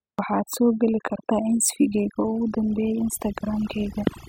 waxaad soo gali kartaa isfiigeyga ugu dambeeyay instagram-kayga